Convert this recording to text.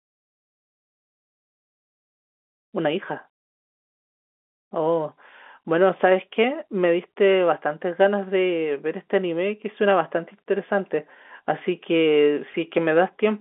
una hija. Oh, bueno, ¿sabes qué? Me diste bastantes ganas de ver este anime que suena bastante interesante. Así que si es que me das tiempo,